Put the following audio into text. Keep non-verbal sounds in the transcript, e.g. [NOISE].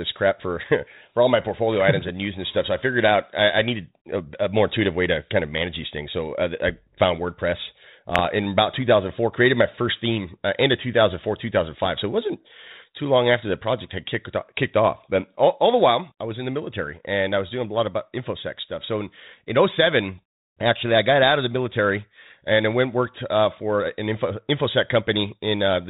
this crap for [LAUGHS] for all my portfolio [LAUGHS] items and news and stuff so i figured out i, I needed a, a, more intuitive way to kind of manage these things so i, uh, I found wordpress uh, in about 2004 created my first theme uh, end of 2004 2005 so it wasn't too long after the project had kicked off, kicked off. But all, all, the while, I was in the military and I was doing a lot about infosec stuff. So in, in 07, actually, I got out of the military and then went worked uh, for an info, infosec company in uh, the